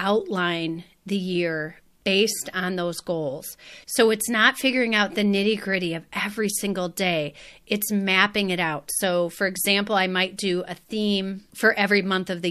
outline the year based on those goals. So it's not figuring out the nitty gritty of every single day, it's mapping it out. So, for example, I might do a theme for every month of the